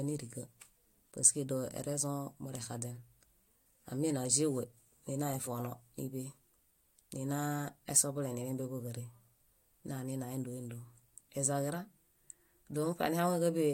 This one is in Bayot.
íriga paske dóo erezõ morexaźen. Ámiñaĵeġue, nina evono níḃe nina esobelee níḃe bóġaree nanina éndoo éndoo. Ezaġira dóo muṗe áihaŋuġaḃee